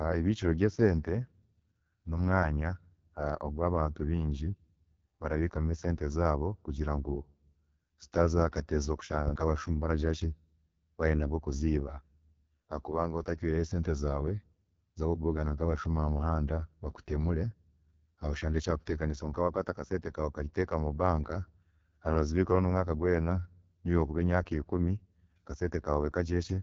﻿Eibikiro ryesente nomwanya ogu abantu bingi barabiikamu esente zaabo kugira ngu zitaza aha katezo kushanga nkabashuma barenda kuziiba, hakuba nga waaba otatwiireyo sente zaawe orabaasa kubugana nkabashuma ahamuhanda bakutemure kandi oshange kyakuteganisa kwonka wakwaata akasente kaawe okakateeka mu bank, orazibiikayo nomwaaka gweena nobu yokuba emyaaka ikumi akasente kaawe kagizire ki